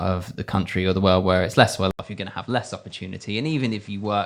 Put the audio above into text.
of the country or the world where it's less well off, you're going to have less opportunity. And even if you work